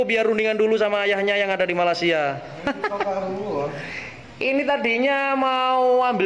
biar rundingan dulu sama ayahnya yang ada di Malaysia. ini tadinya mau ambil